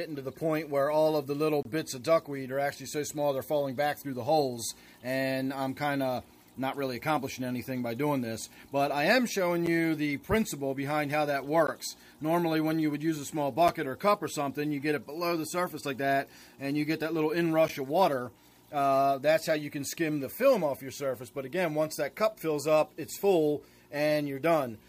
getting to the point where all of the little bits of duckweed are actually so small they're falling back through the holes and I'm kind of not really accomplishing anything by doing this, but I am showing you the principle behind how that works. Normally when you would use a small bucket or cup or something, you get it below the surface like that, and you get that little inrush of water, uh, that's how you can skim the film off your surface. But again, once that cup fills up, it's full and you're done.